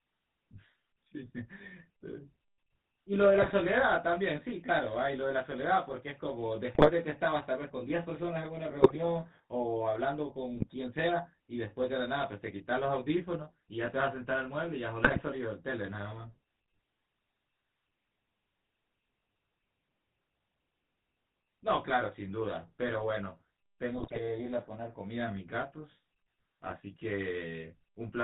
Sí. Y lo de la soledad también, sí, claro, hay lo de la soledad, porque es como después de que estabas tal vez con 10 personas en una reunión o hablando con quien sea, y después de la nada, pues te quitas los audífonos y ya te vas a sentar al mueble y ya solo es el sonido del tele, nada más. No, claro, sin duda, pero bueno, tengo que irle a poner comida a mis gatos, así que un